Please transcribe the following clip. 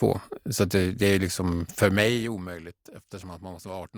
så det, det, är liksom för mig omöjligt, eftersom att man måste vara 18